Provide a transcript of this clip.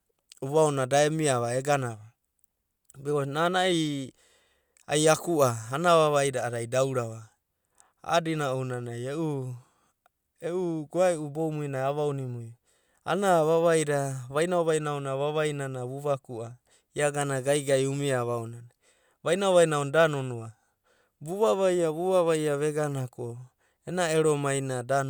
uvaona da emiava, eganava, bicos nana aku’a, anana vavaida a’adada ai daura va. A’adina ounanai e’u, goaeu boumu nai ava ono mui va, ana vavaida, vanao, vanao vainao na vavainana vu vaku’a, igana gai unia va aonanai, vaino na da nonoa. Vu vavia vuravaia vegana ko ero ero mai na na da